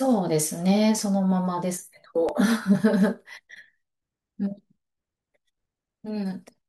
そうですね、そのままですけど。うんうん、